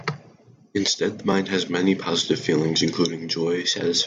Instead the mind has many positive feelings including joy, satisfaction